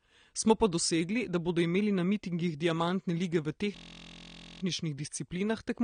Smo pa dosegli, da bodo imeli na mitingih diamantne lige v tehničnih disciplinah